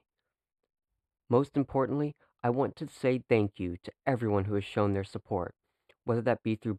Most importantly, I want to say thank you to everyone who has shown their support whether that be through